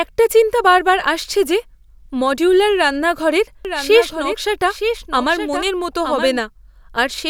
একটা চিন্তা বারবার আসছে যে মডুলার রান্নাঘরের শেষ নকশাটা আমার মনের মতো হবে না আর